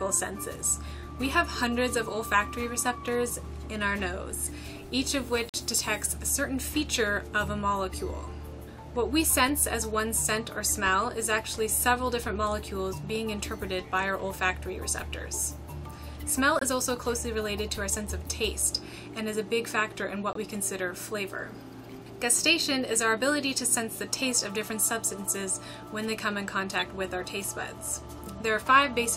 senses. We have hundreds of olfactory receptors in our nose, each of which detects a certain feature of a molecule. What we sense as one scent or smell is actually several different molecules being interpreted by our olfactory receptors. Smell is also closely related to our sense of taste and is a big factor in what we consider flavor. Gustation is our ability to sense the taste of different substances when they come in contact with our taste buds. There are five basic